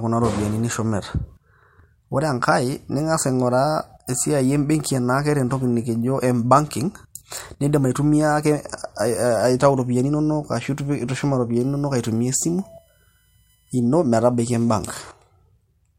kuna ropiani nishumita. Ore enkai naa, niing'as aing'uraa esiai embeng'i naa keata entoki nikijo M- Banking niidim aitumia ake aitayu iropiani inono ashu itushuma iropiani inono aitumia esimu ino metabaiki embank.